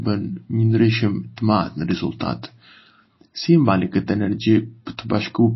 bën një ndryshim të madh në rezultate. Si e mbani këtë energji dhe bashkëpunim